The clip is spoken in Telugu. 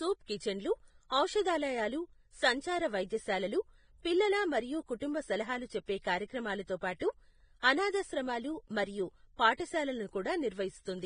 సూప్ కిచన్లు, ఔషధాలయాలు, సంచార వైద్యశాలలు, పిల్లల మరియు కుటుంబ సలహాలు చెప్పే కార్యక్రమాలతో పాటు, అనాథాశ్రమాలు మరియు పాఠశాలలను కూడా నిర్వహిస్తుంది.